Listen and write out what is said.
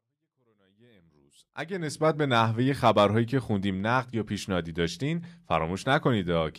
کرونایی امروز. اگه نسبت به نحوه خبرهایی که خوندیم نقد یا پیشنادی داشتین، فراموش نکنید